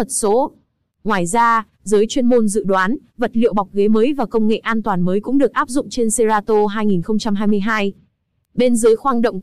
thuật số. Ngoài ra, giới chuyên môn dự đoán, vật liệu bọc ghế mới và công nghệ an toàn mới cũng được áp dụng trên Cerato 2022. Bên dưới khoang động